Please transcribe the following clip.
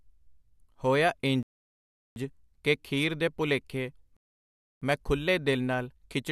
ਹੋਇਆ ਇੰਝ ਕਿ ਖੀਰ ਦੇ ਭੁਲੇਖੇ ਮੈਂ ਖੁੱਲੇ ਦਿੱਲ ਨਾਲ ਖਿਚੜੀ